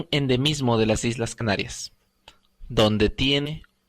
endemismo de las Islas Canarias, donde tiene